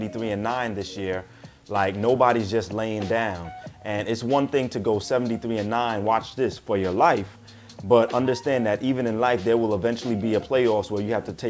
73 and nine this year, like nobody's just laying down. And it's one thing to go 73 and nine, watch this for your life, but understand that even in life there will eventually be a playoffs where you have to take